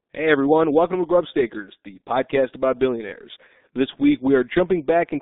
Hey everyone, welcome to Grubstakers, the podcast about billionaires. This week we are jumping back and